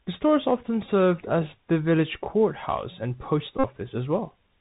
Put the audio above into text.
The stores often served as the village courthouse and post office as well.